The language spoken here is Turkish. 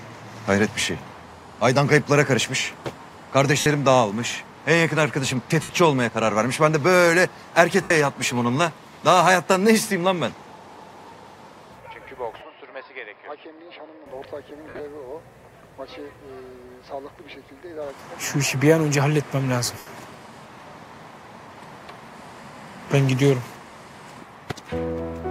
Hayret bir şey. Aydan kayıplara karışmış. Kardeşlerim dağılmış. En yakın arkadaşım tetikçi olmaya karar vermiş. Ben de böyle erketeye yatmışım onunla. Daha hayattan ne isteyeyim lan ben? Çünkü boksun sürmesi gerekiyor. Hakemliğin şanının da orta hakemin evet. görevi o. Maçı e, sağlıklı bir şekilde idare etmek. Şu işi bir an önce halletmem lazım. Ben gidiyorum.